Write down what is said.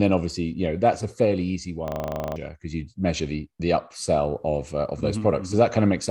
then obviously you know that's a fairly easy one measure because you measure the the upsell of uh, of those mm-hmm. products does that kind of make